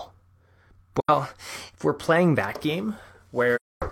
Well, if we're playing that game where